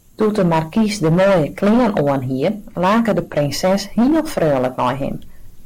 Doe't de markys de moaie klean oanhie, lake de prinses heel freonlik nei him.